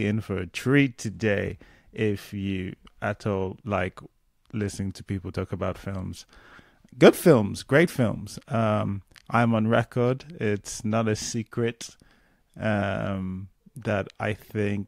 in for a treat today if you at all like listening to people talk about films? Good films, great films. Um, I'm on record. It's not a secret um, that I think